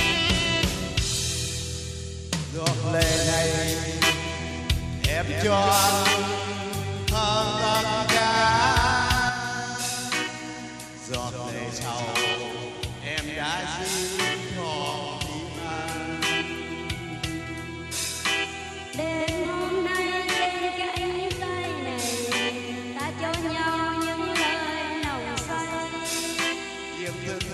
giọt lệ này em cho anh hơn tất cả giọt lệ sau em đã xin thọ tim đêm hôm nay trên cái ánh tay này ta cho nhau những lời nồng say yêu thương